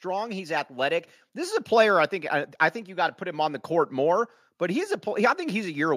strong. He's athletic. This is a player. I think. I, I think you got to put him on the court more. But he's a. I think he's a year